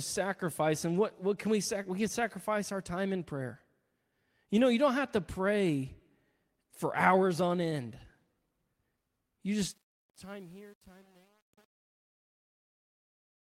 sacrifice. And what, what can we sacrifice? We can sacrifice our time in prayer. You know, you don't have to pray for hours on end. You just time here, time there. Pray when you can. Ask the Lord to move.